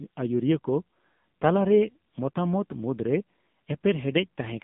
ᱟᱭᱩᱨᱤᱭᱟᱹᱠᱚ ᱛᱟᱞᱟᱨᱮ ᱢᱚᱛᱟᱢᱚᱛ ᱢᱩᱫᱽᱨᱮ ᱮᱯᱮᱨᱦᱮᱸᱰᱮᱡᱽ ᱛᱟᱦᱮᱸ